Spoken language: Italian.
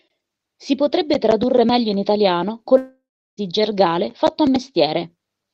Si potrebbe tradurre meglio in italiano con gergale "fatto a mestiere".